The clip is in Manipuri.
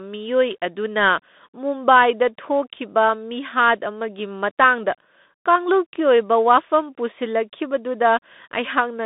ꯃꯤꯑꯣꯏ ꯑꯗꯨꯅ ꯃꯨꯝꯕꯥꯏꯗ ꯊꯣꯛꯈꯤꯕ ꯃꯤꯍꯥꯠ ꯑꯃꯒꯤ ꯃꯇꯥꯡꯗ ꯀꯥꯡꯂꯨꯞꯀꯤ ꯑꯣꯏꯕ ꯋꯥꯐꯝ ꯄꯨꯁꯜꯂꯛꯈꯤꯕꯗꯨꯗ ꯑꯩꯍꯥꯛꯅ